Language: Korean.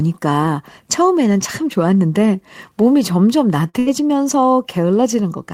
쉬어보니까 처음에는 참 좋았는데 몸이 점점 나태해지면서 게을러지는 것